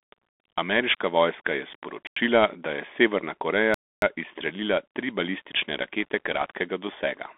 Ameriška vojska je sporočila, da je Severna Koreja izstrelila tri balistične rakete kratkega dosega.